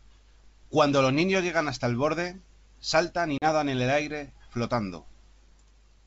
Cuando los niños llegan hasta el borde, saltan y nadan en el aire flotando.